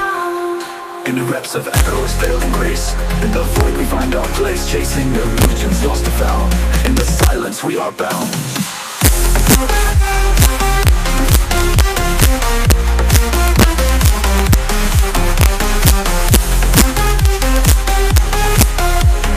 bound in the reps of echoes failing in grace in the void we find our place chasing illusions lost and found in the silence we are bound